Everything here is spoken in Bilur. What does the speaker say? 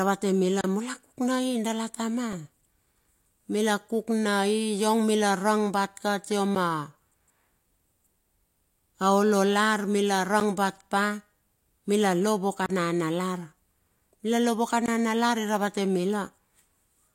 ravate mila, mula kuk na hi dala tama. Mila kuk na i iong mila rang bat ka tia ma ololar mila rang bat pa, mila lo vok nanalar. Mila lo voka nanalar i ravate mila,